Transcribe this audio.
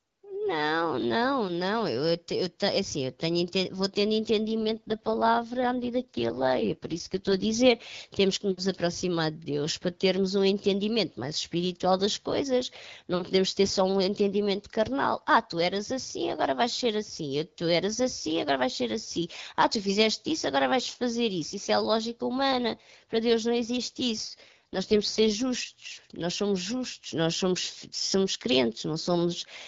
Não, não, não. Eu, eu, te- eu, te- é assim, eu tenho, ente- vou tendo entendimento da palavra à medida que a leio. É Por isso que eu estou a dizer, temos que nos aproximar de Deus para termos um entendimento mais espiritual das coisas. Não podemos ter só um entendimento carnal. Ah, tu eras assim, agora vais ser assim. Sim, eu- tu eras assim, agora vais ser assim. Ah, tu fizeste isso, agora vais fazer isso. Isso é a lógica humana. Para Deus não existe isso. Nós temos que ser justos. Nós somos justos, nós somos, f- somos crentes, não somos